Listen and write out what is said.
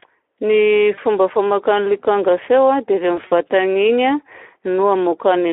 Ny fomba famoakan'ny lokanga feo a dia ilay amin'ny vatagny igny a no amoakany